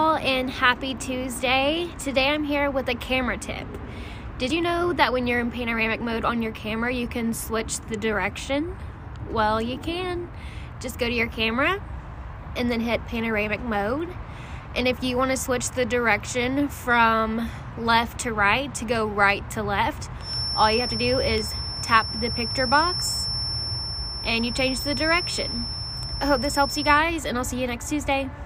and happy Tuesday. Today I'm here with a camera tip. Did you know that when you're in panoramic mode on your camera you can switch the direction? Well you can. Just go to your camera and then hit panoramic mode and if you want to switch the direction from left to right to go right to left all you have to do is tap the picture box and you change the direction. I hope this helps you guys and I'll see you next Tuesday.